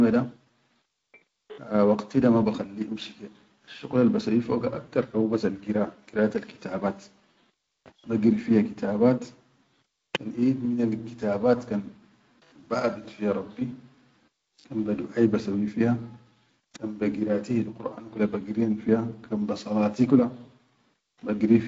da ha waqit da ma bakhalli imshi ke, asshuqul al-basawwi fiya aktar da hubas algira, girat alkitabat, bagiri fiya kitabat, kan iyid minal kitabat kan baʼabid fiya rabbi, kan be duai basawwi fiya, kan be girati hil Qurʼan kula bagiriyan fiya kan be salati kula bagiri